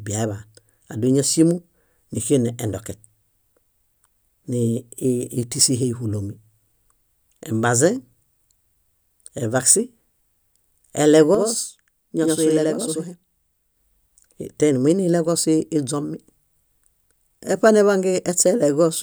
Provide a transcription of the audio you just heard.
anibiaeḃaan. Ádoñasimu, níxien endoket; nii ítisuhe íhulomi: embazẽ, evaksi, eleġos; ñásoo ileġosuhem, tenimuini ileġos iźomi. Eṗeneḃangen eśe eleġosui